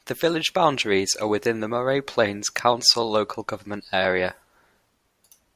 The village boundaries are within the Moree Plains Council local government area.